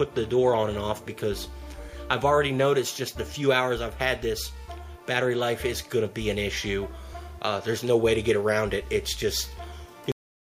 put the door on and off because I've already noticed just the few hours I've had this, battery life is going to be an issue. Uh, there's no way to get around it. It's just, you